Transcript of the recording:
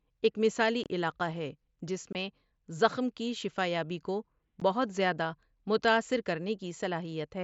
ایک مثالی علاقہ ہے جس میں زخم کی شفا یابی کو بہت زیادہ متاثر کرنے کی صلاحیت